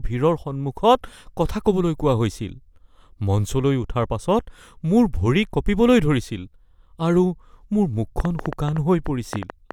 ভিৰৰ সন্মুখত কথা ক'বলৈ কোৱা হৈছিল। মঞ্চলৈ উঠাৰ পাছত মোৰ ভৰি কঁপিবলৈ ধৰিছিল আৰু মুখখন শুকান হৈ পৰিছিল।